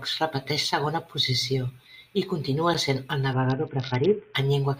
repeteix segona posició, i continua sent el navegador preferit en llengua